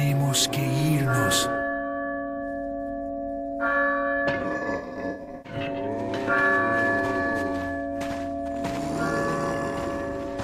Tenemos que irnos.